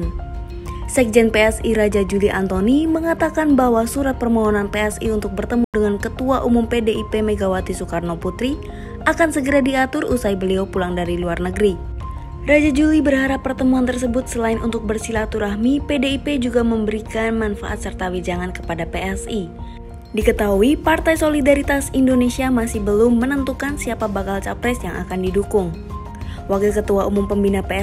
Sekjen PSI Raja Juli Antoni mengatakan bahwa surat permohonan PSI untuk bertemu dengan Ketua Umum PDIP Megawati Soekarno Putri akan segera diatur usai beliau pulang dari luar negeri. Raja Juli berharap pertemuan tersebut selain untuk bersilaturahmi, PDIP juga memberikan manfaat serta wijangan kepada PSI. Diketahui, Partai Solidaritas Indonesia masih belum menentukan siapa bakal capres yang akan didukung. Wakil Ketua Umum Pembina